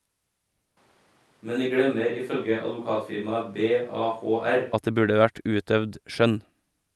Men de glemmer, ifølge advokatfirmaet BA-HR, at det burde vært utøvd skjønn.